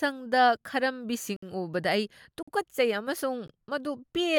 ꯆꯥꯛꯁꯪꯗ ꯈꯔꯝꯕꯤꯁꯤꯡ ꯎꯕꯅ ꯑꯩ ꯇꯨꯀꯠꯆꯩ ꯑꯃꯁꯨꯡ ꯃꯗꯨ ꯄꯦꯜꯂꯦ꯫